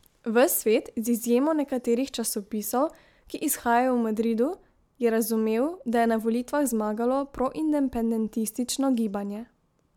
Ves svet, z izjemo nekaterih časopisov, ki izhajajo v Madridu, je razumel, da je na volitvah zmagalo proindependentistično gibanje.